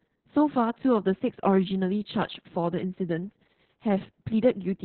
so far two of the six originally charged for the incident have pleaded guilty